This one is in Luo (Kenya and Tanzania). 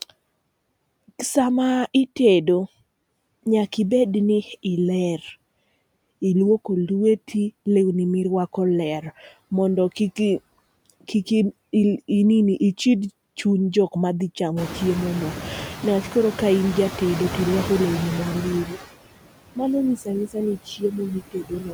saa ma itedo nyaka ibed ni iler, iluoko lweti lewni mi irwako ler mondo kik i nini kik ichid chuny jok ma dhi chamo chiemo no ne wach koro ka in jatedo to irwako lewni ma olil mano ng'iso ang'isa ni chiemo mi itedo no